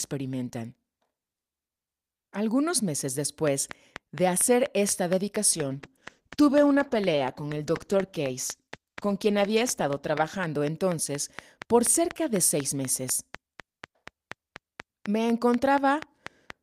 experimentan. Algunos meses después de hacer esta dedicación, tuve una pelea con el doctor Case con quien había estado trabajando entonces por cerca de seis meses. Me encontraba